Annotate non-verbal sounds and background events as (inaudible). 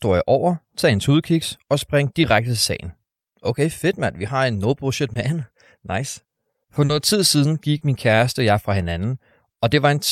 over, tage en tudekiks og springe direkte til sagen. Okay, fedt mand, vi har en no bullshit man. (laughs) Nice. For noget tid siden gik min kæreste og jeg fra hinanden, og det var en